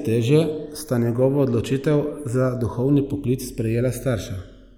težje sta njegovo odločitev za duhovni poklic sprejela starša.